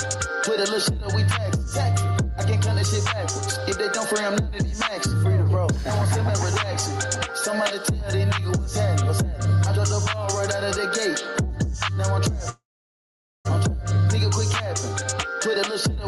Put a little shit up, we tax. tax I can't count that shit backwards. If they don't free, I'm none of these maxes. Free the bro. Now I'm sitting back relaxing. Somebody tell